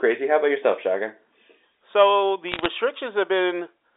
crazy. How about yourself, Shaka? So the restrictions have been